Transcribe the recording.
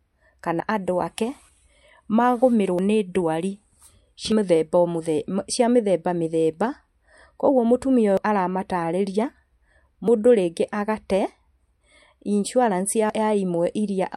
kana andũ ake magũmĩrwo nĩ ndwari cia mũthemba o cia mĩthemba mĩthemba, koguo mũtumia aramatarĩria mũndũ rĩngĩ agate Insuarance ya imwe iria